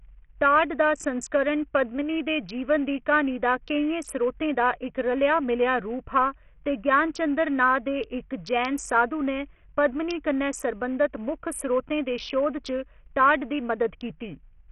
Tod दा संस्करण पद्मिनी दे जीवन दी क्हानी दा केइयें स्रोतें दा इक रलेआ मिलेआ रूप हा ते ज्ञानचंद्र नांऽ दे इक जैन साधु ने पद्मिनी कन्नै सरबंधत मुक्ख स्रोतें दे शोध च टाड दी मदद कीती।